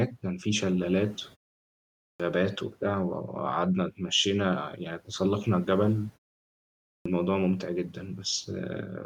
كان فيه شلالات وغابات وبتاع وقعدنا اتمشينا يعني تسلقنا الجبل الموضوع ممتع جدا بس آه،